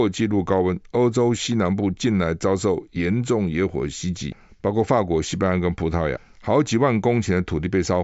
纪录高温，欧洲西南部近来遭受严重野火袭击，包括法国、西班牙跟葡萄牙，好几万公顷的土地被烧